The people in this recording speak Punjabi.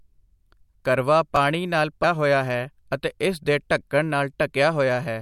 ਕਰਵਾ ਪਾਣੀ ਨਾਲ ਭਰਿਆ ਹੋਇਆ ਹੈ ਅਤੇ ਇਸ ਦੇ ਢੱਕਣ ਨਾਲ ਢੱਕਿਆ ਹੋਇਆ ਹੈ।